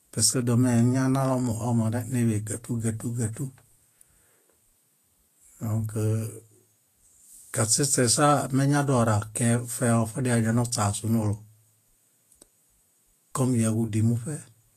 Paske domeñanalo muhomorek néḃe gátu, gátu, gátu. Kaśeśesa meñadora ke- feho fodialedianośasu nólo. Kom yáġudi muṗe,